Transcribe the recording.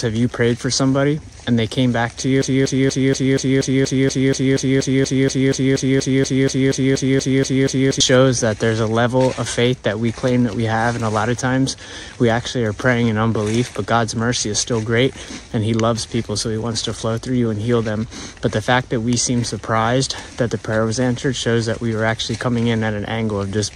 have you prayed for somebody and they came back to you shows that there's a level of faith that we claim that we have, and a lot of times we actually are praying in unbelief, but God's mercy is still great and He loves people, so He wants to flow through you and heal them. But the fact that we seem surprised that the prayer was answered shows that we were actually coming in at an angle of